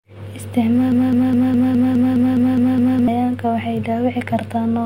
Isticmaalka cayayaanka waxay dhaawici kartaa